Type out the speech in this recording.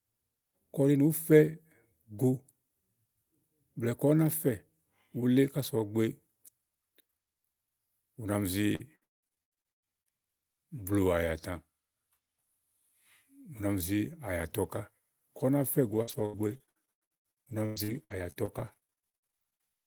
ka ù ɖi ni ùú fɛ gòo blɛ̀ɛ ka ú nà fɛ̀ɛ wulé ása ɔwɔ gbe, ù nà mì zi, blù àyàtà. Ù nà mi zi àyàtɔ ká, ka ú ná fɛ go ása ɔwɔ gbe ù nà mi zi àyàtɔ ká,